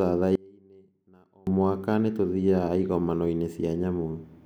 ũthathaiya-inĩ na O mwaka nĩ tũthiaga igomano-inĩ cia nyamũ.